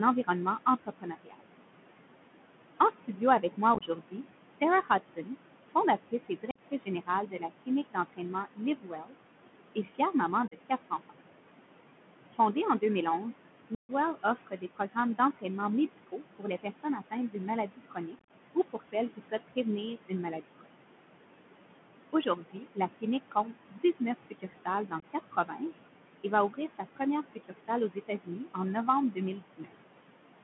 environnement entrepreneurial. En studio avec moi aujourd'hui, Sarah Hudson, fondatrice et directrice générale de la clinique d'entraînement LiveWell et fière maman de quatre enfants. Fondée en 2011, LiveWell offre des programmes d'entraînement médicaux pour les personnes atteintes d'une maladie chronique ou pour celles qui souhaitent prévenir une maladie chronique. Aujourd'hui, la clinique compte 19 succursales dans quatre provinces et va ouvrir sa première succursale aux États-Unis en novembre 2019.